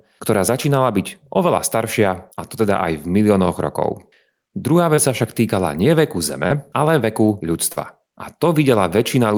ktorá začínala byť oveľa staršia, a to teda aj v miliónoch rokov. Druhá vec sa však týkala nie veku Zeme, ale veku ľudstva. A to videla väčšina